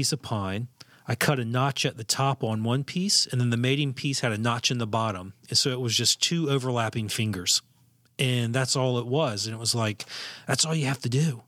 piece of pine. I cut a notch at the top on one piece, and then the mating piece had a notch in the bottom, and so it was just two overlapping fingers. And that's all it was. And it was like, that's all you have to do.